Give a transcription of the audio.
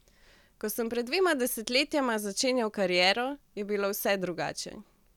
Ko sem pred dvema desetletjema začenjal kariero, je bilo vse drugače.